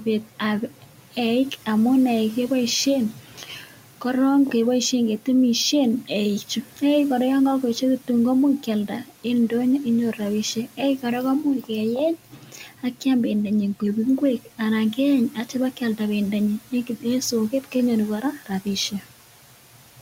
ribet ab yeik amun yeik kebaishen koron kebaishen ngetemishen yeik koraa yangakoechekitun komuch keyalda en indonyo akinyoru rabishek akoibkoraa kemuche keyenye akyam bendanyinbkoik ingwek anan keyeng akitya keyalda bebdo en soket kenyoru kora rabishek